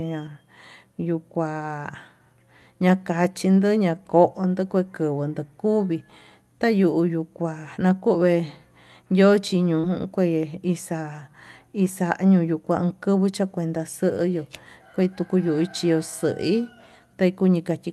yuu kua ñakachindo ñakubuu anduu kuvii tayuu yuu kuan nakuve ñon chiñon kuvii ixa'a ixañu yuu kuan yuchi xakuan ndaxuyu kuentu kuu yuchí xui takuñi